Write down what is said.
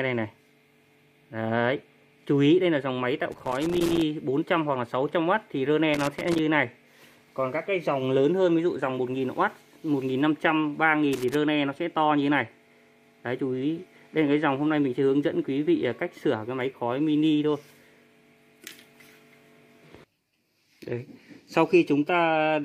này này đấy chú ý đây là dòng máy tạo khói mini 400 hoặc là 600W thì rơ ne nó sẽ như này còn các cái dòng lớn hơn ví dụ dòng 1000W 1.500 3.000 thì rơ ne nó sẽ to như thế này đấy chú ý đây là cái dòng hôm nay mình sẽ hướng dẫn quý vị à, cách sửa cái máy khói mini thôi đấy sau khi chúng ta